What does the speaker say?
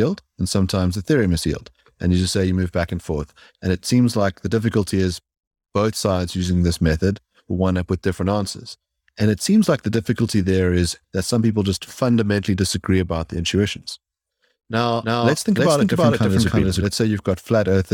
yield and sometimes the theory must yield. And you just say you move back and forth. And it seems like the difficulty is both sides using this method will wind up with different answers. And it seems like the difficulty there is that some people just fundamentally disagree about the intuitions. Now, let's think about a different kind of disagreement. Let's say you've got flat earthers